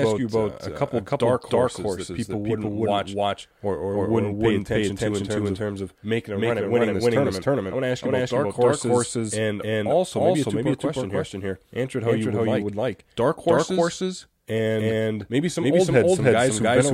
ask you about uh, a couple dark horses that people wouldn't watch or, or wouldn't pay attention to in terms of making a run at winning this tournament. I want to ask you about dark horses and also maybe a two part question here. Answer it how you would like. Dark horses and maybe some old heads, some guys